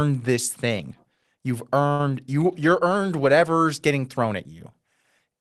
earned this thing. You've earned you you're earned whatever's getting thrown at you.